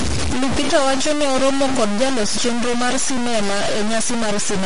Lupita wacho ne oromo kod jalos chenrono mar sinema e nyasi mar